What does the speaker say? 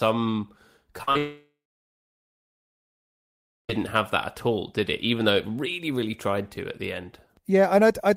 some kind didn't have that at all, did it? Even though it really, really tried to at the end. Yeah, and I, I